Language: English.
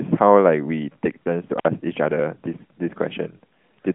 is how like we take turns to ask each other this this question did